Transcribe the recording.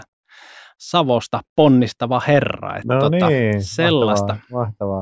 Savosta ponnistava herra. Että no tota, niin, sellaista. Mahtavaa, mahtavaa.